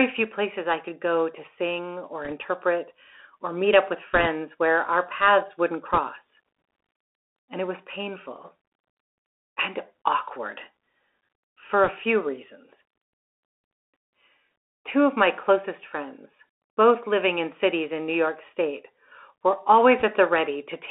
few places I could go to sing or interpret or meet up with friends where our paths wouldn't cross. And it was painful and awkward for a few reasons. Two of my closest friends, both living in cities in New York State, were always at the ready to